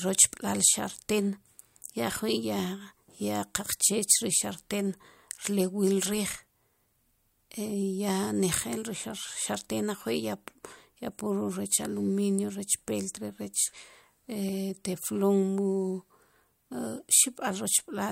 rochb'laal xarteen ya ajwi' ya ya qaqche chri xarten rlewil riij e ya nejel ri xarten ajwi' ya pur rech aluminio rech peltre rech teflon mu xib'al rochb'laal